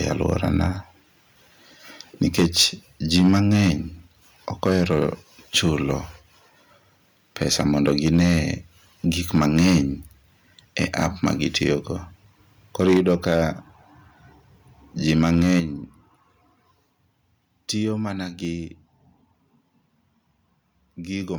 e aluorana nikech ji mang'eny ok ohero chulo pesa mondo gine gik mang'eny e []app magi tiyogo, koro iyudo ka ji mang'eny tiyo mana gi gigo